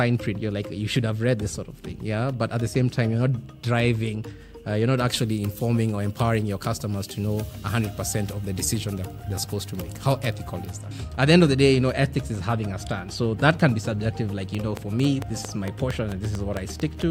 fine print, you're like, you should have read this sort of thing, yeah? But at the same time, you're not driving uh, you're not actually informing or empowering your customers to know 100% of the decision that they're supposed to make. How ethical is that? At the end of the day, you know, ethics is having a stand. So that can be subjective, like, you know, for me, this is my portion and this is what I stick to,